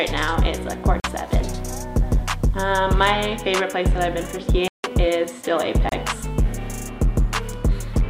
right now is a cork seven. Um, my favorite place that I've been for skiing is still Apex.